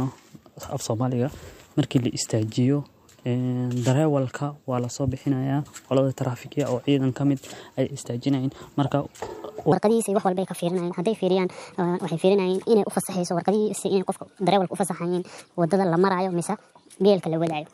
afsoomaliga marki la istaajiyo, darewalka waa lasoo bixinaayaa qolada trafikya oo ciidan kamid ay istaajinaayaan marka warqadihiisa iyo wax walbo ay kafiirinaayaan hadaay fiiriyaan waxaay firinaayaan inaay ufasaxeyso warqadihiisa inaay darewalka ufasaxaayaan wadada lamaraayo mise biyelka lawadaayo.